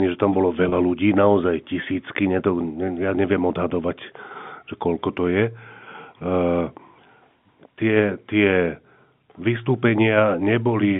že tam bolo veľa ľudí, naozaj tisícky, ne to, ne, ja neviem odhadovať, že koľko to je. E, tie, tie vystúpenia neboli